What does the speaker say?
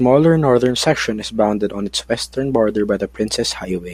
smaller northern section is bounded on its western border by the Princes Highway.